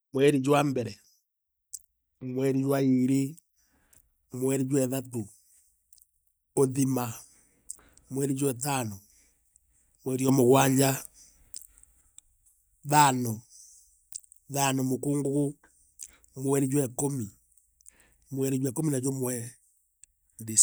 Mweri jwa mbere mweri wa iiri mweri jwa ithatu uthima mweri wa itano mweri jwa mugwanja thano thano mukunguguumweri jwa ikumi mweri jwa ikumi na jumire